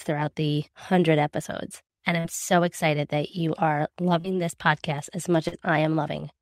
throughout the 100 episodes. And I'm so excited that you are loving this podcast as much as I am loving